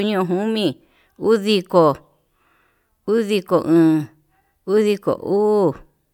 ñeon jomi, udiko, udiko oon, udiko uu,